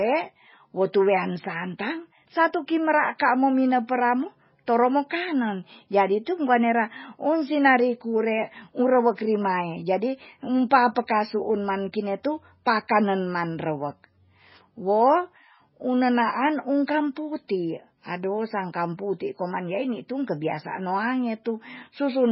wotu wean santang satu kimera ka mo mina pera mu toro mo kanen jadi tu kwa nera um sinari kure u rewek krimae. jadi empa pa kesuun man kine tu pakanan rewek. wo une naan um kan putik, ado san ka putik koman yei ni tum kebiasaan wange tu susunendo